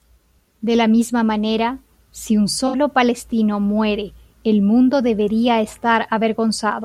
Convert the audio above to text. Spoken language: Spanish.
De la misma manera, si un solo palestino muere, el mundo debería estar avergonzado.